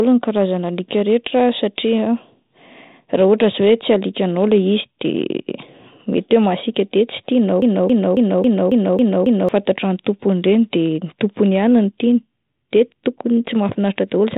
ny karazana alika rehetra satria raha ohatra hoe tsy alikanao le izy de mety hoe masika de tsy tianao, mahafantatra ny tompony reny de ny tompony ihany no tiany. De tokony tsy mahafinaritra daholo